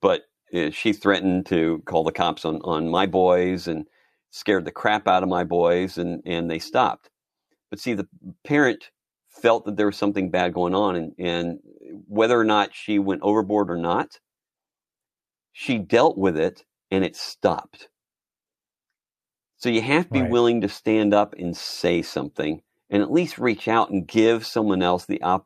but uh, she threatened to call the cops on, on my boys and scared the crap out of my boys, and, and they stopped. But see, the parent felt that there was something bad going on, and, and whether or not she went overboard or not, she dealt with it and it stopped. So you have to be right. willing to stand up and say something and at least reach out and give someone else the